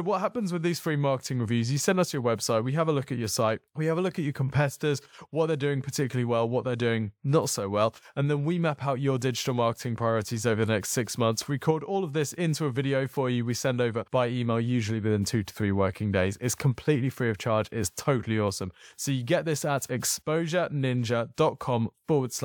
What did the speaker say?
what happens with these free marketing reviews? You send us your website, we have a look at your site, we have a look at your competitors, what they're doing particularly well, what they're doing not so well, and then we map out your digital marketing priorities over the next six months. Record all of this into a video for you. We send over by email, usually within two to three working days. It's completely free of charge. It's totally awesome. So, you get this at exposureninja.com forward